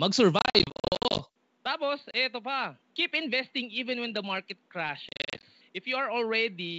mag-survive. Oo. Tapos, eto pa. Keep investing even when the market crashes. If you are already